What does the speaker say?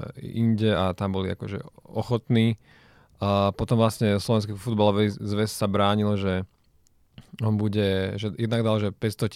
inde a tam boli akože ochotní. A potom vlastne Slovenský futbalový zväz sa bránil, že on bude, že jednak dal, že 500